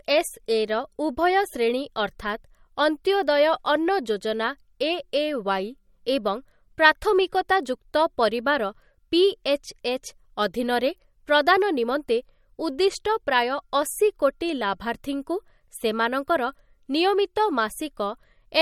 ଏନ୍ଏଫ୍ଏସ୍ଏର ଉଭୟ ଶ୍ରେଣୀ ଅର୍ଥାତ୍, ଅନ୍ତ୍ୟୋଦୟ ଅନ୍ନ ଯୋଜନା ଏଏୱାଇ ଏବଂ ପ୍ରାଥମିକତାଯୁକ୍ତ ପରିବାର ପିଏଚ୍ଏଚ୍ ଅଧୀନରେ ପ୍ରଦାନ ନିମନ୍ତେ ଉଦ୍ଦିଷ୍ଟ ପ୍ରାୟ ଅଶି କୋଟି ଲାଭାର୍ଥୀଙ୍କୁ ସେମାନଙ୍କର ନିୟମିତ ମାସିକ